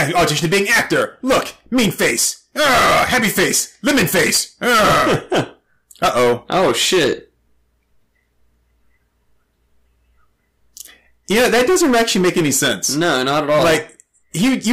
ah, auditioning being actor. Look, mean face. Ugh, happy face. Lemon face. uh oh. Oh shit. You know that doesn't actually make any sense. No, not at all. Like he you,